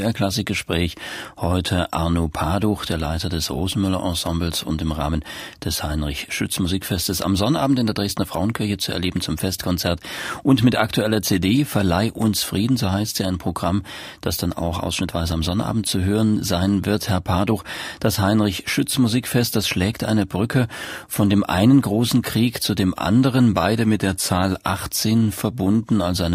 MDR-Klassikgespräch. Heute Arno Paduch, der Leiter des Rosenmüller-Ensembles und im Rahmen des Heinrich-Schütz-Musikfestes am Sonnabend in der Dresdner Frauenkirche zu erleben zum Festkonzert. Und mit aktueller CD Verleih uns Frieden, so heißt sie, ein Programm, das dann auch ausschnittweise am Sonnabend zu hören sein wird. Herr Paduch, das Heinrich-Schütz-Musikfest, das schlägt eine Brücke von dem einen großen Krieg zu dem anderen beide mit der Zahl 18 verbunden, also eine